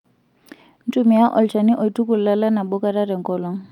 Ntumia olchani oituku lala nabo kata tenkolong'.